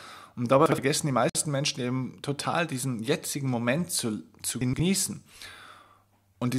Und dabei vergessen die meisten Menschen eben total diesen jetzigen Moment zu, zu genießen. Und